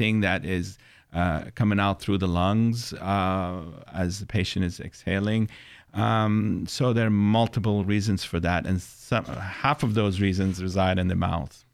thing that is uh, coming out through the lungs uh, as the patient is exhaling. Um, so there are multiple reasons for that, and some, half of those reasons reside in the mouth.